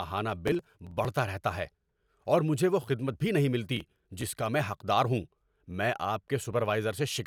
ماہانہ بل بڑھتا رہتا ہے، اور مجھے وہ خدمت بھی نہیں ملتی جس کا میں حقدار ہوں۔ میں آپ کے سپروائزر سے